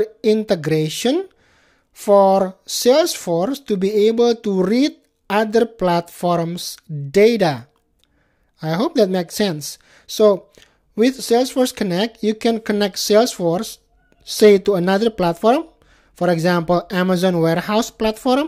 integration for Salesforce to be able to read other platforms' data. I hope that makes sense. So with Salesforce Connect, you can connect Salesforce, say to another platform, for example, Amazon warehouse platform,